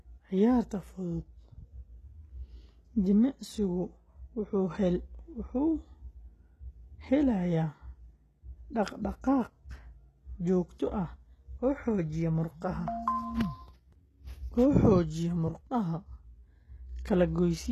ciyaaraha fudud, jirkiisu wuxuu helayaa dhaqdhaqaaq joogto ah oo xoojiya murqaha, kala-goysyada,